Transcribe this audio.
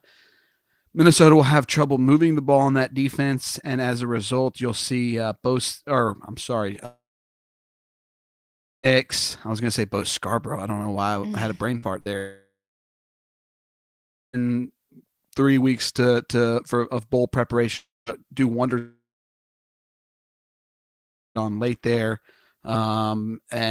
Minnesota will have trouble moving the ball on that defense, and as a result, you'll see uh, both. Or I'm sorry. Nix. I was going to say Bo Scarborough. I don't know why I had a mm. brain fart there. given three weeks to to for of bowl preparation, go do wonders on late there, um, and